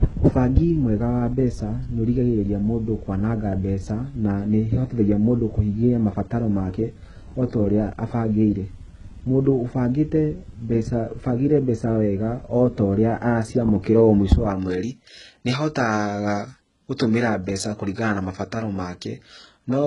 Ũbangi mwega wa mbeca nĩ ũrigagĩrĩria mũndũ kwananga mbeca, na nĩ ihotithagia mũndũ kũhingia mabataro make, o ta ũrĩa abangĩire. Mũndũ ũbangĩte ũbangĩire mbeca wega o ta ũrĩa araciamũkĩra mũioo wa mweri, nĩ ahotaga gũtũmĩra mbeca kũringana na mabataro make, no